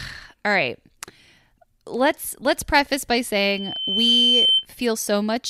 all right let's let's preface by saying we feel so much